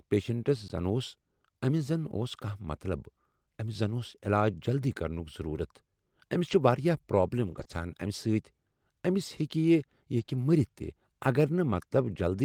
patients زن اوس أمِس زن اوس کانٛہہ مطلب أمِس زن اوس عٮ۪لاج جلدی کرنُک ضروٗرَت أمِس چھِ واریاہ پرابلِم گژھان امہِ سۭتۍ أمِس ہیٚکہِ یہِ ہیٚکہِ مٔرِتھ تہِ اگر نہٕ مطلب جلدی